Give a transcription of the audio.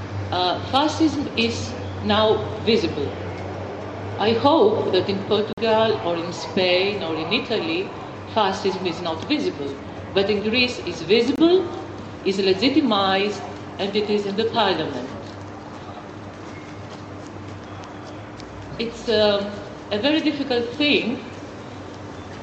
uh, fascism is now visible. I hope that in Portugal or in Spain or in Italy, fascism is not visible. But in Greece, it's visible, is legitimized, and it is in the parliament. It's um, a very difficult thing.